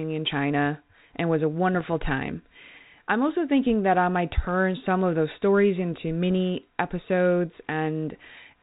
in China and was a wonderful time. I'm also thinking that I might turn some of those stories into mini episodes and